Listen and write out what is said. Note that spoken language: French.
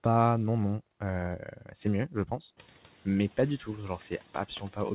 pas, non, non. Euh, c'est mieux, je pense. Mais pas du tout, genre c'est absolument pas